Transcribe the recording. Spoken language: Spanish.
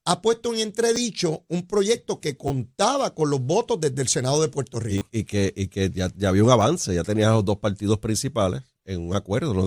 ha puesto en entredicho un proyecto que contaba con los votos desde el Senado de Puerto Rico. Y, que, ya, había un avance, ya tenía los dos partidos principales en un acuerdo. Nosotros